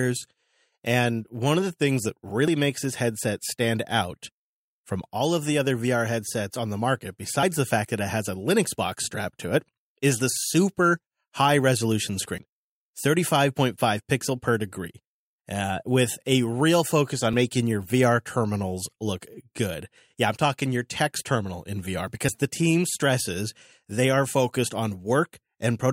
And one of the things that really makes this headset stand out from all of the other VR headsets on the market, besides the fact that it has a Linux box strapped to it, is the super high resolution screen 35.5 pixel per degree. Uh, with a real focus on making your VR terminals look good. Yeah, I'm talking your text terminal in VR because the team stresses they are focused on work and